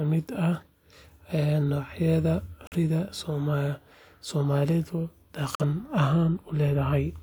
kamiid ah ee laxyaada ridha somalidu daqan ahan uledhahay,